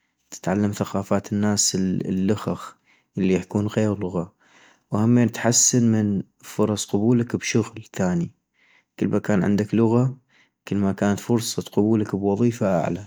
،تتعلم ثقافات الناس الخخ الي يحكون غيغ لغة - وهمين تحسن من فرص قبولك بشغل ثاني، كلما كان عندك لغة كلما كان فرصة قبولك بوظيفة أعلى